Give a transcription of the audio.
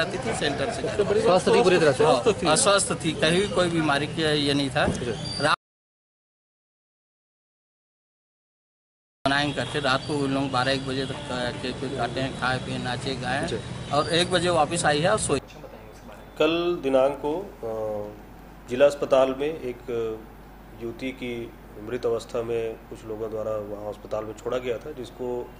जाती थी सेंटर से तो स्वस्थ थी पूरी तरह से हाँ, अस्वस्थ थी कहीं कोई बीमारी का ये नहीं था अच्छा। रात मनाएंगे करते रात को उन लोग बारह एक बजे तक केक काटे हैं खाए पिए नाचे गाए अच्छा। और एक बजे वापिस आई है और सोई कल दिनांक को जिला अस्पताल में एक युवती की मृत अवस्था में कुछ लोगों द्वारा वहाँ अस्पताल में छोड़ा गया था जिसको